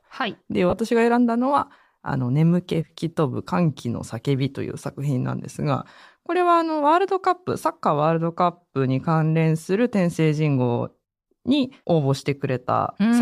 はい。で、私が選んだのは、あの、眠気吹き飛ぶ歓喜の叫びという作品なんですが、これはあの、ワールドカップ、サッカーワールドカップに関連する天聖人号に応募してくれた